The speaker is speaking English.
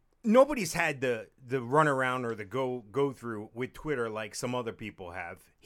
nobody's had the the runaround or the go go through with Twitter like some other people have.